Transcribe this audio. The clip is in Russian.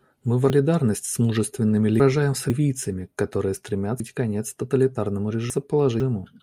Мы выражаем солидарность с мужественными ливийцами, которые стремятся положить конец тоталитарному режиму.